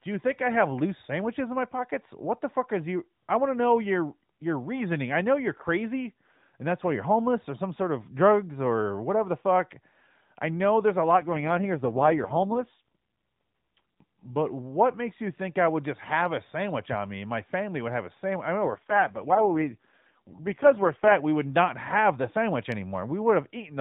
do you think I have loose sandwiches in my pockets? What the fuck is you? I want to know your your reasoning. I know you're crazy, and that's why you're homeless or some sort of drugs or whatever the fuck. I know there's a lot going on here as to why you're homeless, but what makes you think I would just have a sandwich on me? My family would have a sandwich. I know we're fat, but why would we? Because we're fat, we would not have the sandwich anymore. We would have eaten the